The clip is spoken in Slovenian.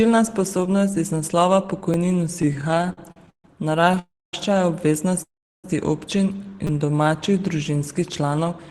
sposobnost iz naslova pokojnin usiha, naraščajo obveznosti občin in domačih družinskih članov,